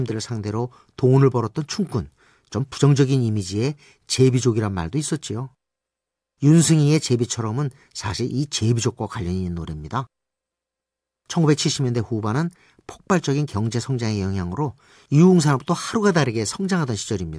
상대로 돈을 벌었던 충꾼좀 부정적인 이미지의 제비족이란 말도 있었지요. 윤승희의 제비처럼은 사실 이 제비족과 관련이 있는 노래입니다. 1970년대 후반은 폭발적인 경제 성장의 영향으로 유흥산업도 하루가 다르게 성장하던 시절입니다.